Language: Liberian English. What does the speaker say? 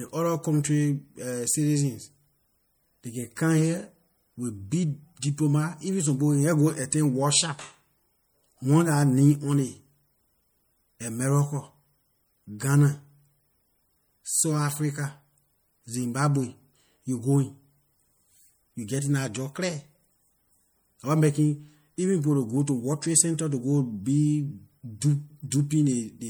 orda countries citizens they can come here with big diploma even some people can geh go attend workshop once dah name on it america ghana south africa zimbabwe you going you getting dah job clear dah what make it even people to go to world trade center to go be duping ley